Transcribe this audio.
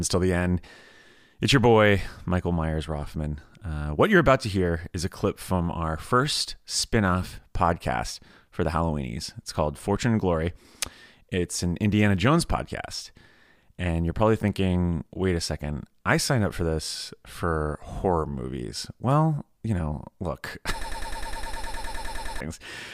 till the end. It's your boy, Michael Myers Rothman. Uh, what you're about to hear is a clip from our first spin off podcast for the Halloweenies. It's called Fortune and Glory. It's an Indiana Jones podcast. And you're probably thinking, wait a second, I signed up for this for horror movies. Well, you know, look, things.